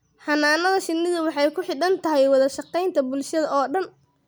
Xannaanada shinnidu waxay ku xidhan tahay wada shaqaynta bulshada oo dhan.